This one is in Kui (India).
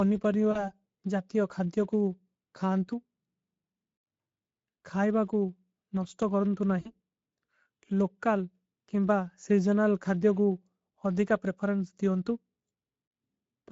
ପଣିବରିଵା ଜାତିଯୋ ଖାଦ୍ଯୋ କୂ ଖାନତୁ। ଖାଈବା କୂ ନସ୍ଟୋ କରନତୁ ନହୀଂ ଲୋକାଲ କେଂବା ସେଜନଲ ଖାଦ୍ଯୋ। କୂ ଅଧିକା ପ୍ରେଫରେଂସ ଦିଯୋଂତୁ